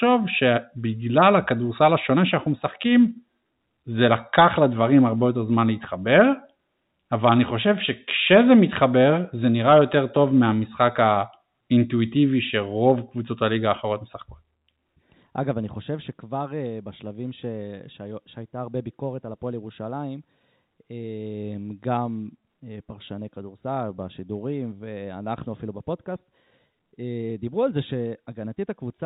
לחשוב שבגלל הכדורסל השונה שאנחנו משחקים, זה לקח לדברים הרבה יותר זמן להתחבר, אבל אני חושב שכשזה מתחבר, זה נראה יותר טוב מהמשחק האינטואיטיבי שרוב קבוצות הליגה האחרות משחקות. אגב, אני חושב שכבר uh, בשלבים ש, שהיו, שהייתה הרבה ביקורת על הפועל ירושלים, um, גם uh, פרשני כדורסל בשידורים, ואנחנו אפילו בפודקאסט, uh, דיברו על זה שהגנתית הקבוצה